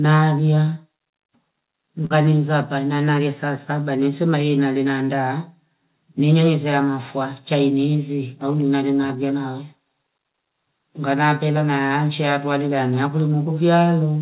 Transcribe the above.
naalia ngawiza panana le saa saba nasema yena ni naanda miyeze za maafua chai wizi au mwanalinakua, ngana pena naancha twajilani akundikufyale